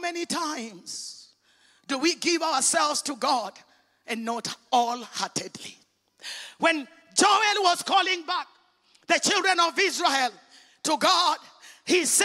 many times do we give ourselves to God and not all heartedly? When Joel was calling back the children of Israel to God, he